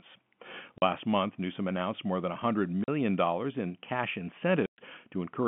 Last month, Newsom announced more than $100 million in cash incentives to encourage